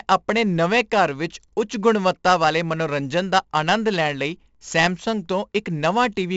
ਆਪਣੇ ਨਵੇਂ ਘਰ ਵਿੱਚ ਉੱਚ ਗੁਣਵੱਤਾ ਵਾਲੇ ਮਨੋਰੰਜਨ ਦਾ ਆਨੰਦ ਲੈਣ ਲਈ ਸੈਮਸੰਗ ਤੋਂ ਇੱਕ ਨਵਾਂ ਟੀਵੀ